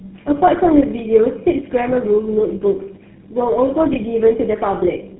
apart from the videos six Grammar Rule notebooks will also be given to the public